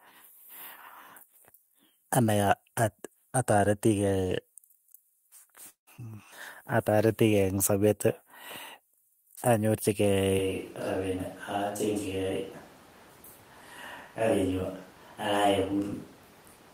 anai a- a- atareti kei ataretii kei eng' sapet anyorchikei rapinik, achengchikei karit nyu, akayai kuni,